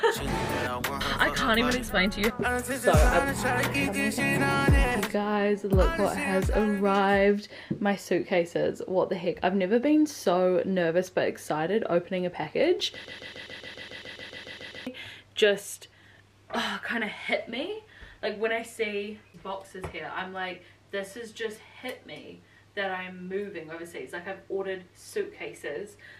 I can't even explain to you. So, um, guys, look what has arrived. My suitcases. What the heck? I've never been so nervous but excited opening a package. just oh, kind of hit me like when I see boxes here, I'm like, this has just hit me that I'm moving overseas. Like I've ordered suitcases